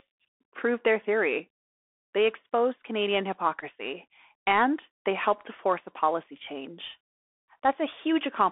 proved their theory. They exposed Canadian hypocrisy and they helped to force a policy change. That's a huge